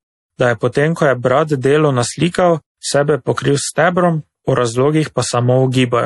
da je potem ko je brat delo naslikal, sebe pokril s stebrom, o razlogih pa samo ugibajo.